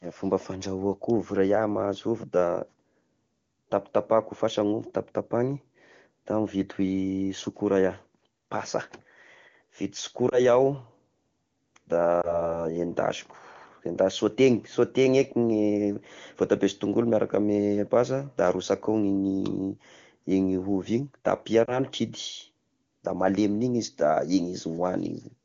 I fomba fandrahoako ovy raha iaho mahazo ovy da tapatapahiko fasa ny ovy tapatapahiny, da mividy sokora iaho pasa, vidy sokora iaho da endasiko enda- sôtegna sôtegna eky ny voatabia sy tongolo miaraka amy a pasa da arosaka ao igny igny ovy igny da ampià ragno kidy da malemin' igny izy da igny izy no hoagniny.